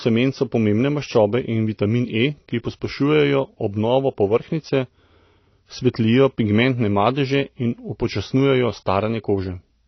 semen so pomembne maščobe in vitamin E, ki pospešujejo obnovo povrhnjice, svetlijo pigmentne madeže in upočasnjujejo staranje kože.